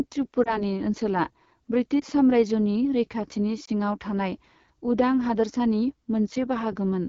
त्रिपुरानि ओनसोला ब्रिटिश सामरायजोनि रैखाथिनि सिङाव थानाय उदां हादोरसानि मोनसे बाहागोमोन।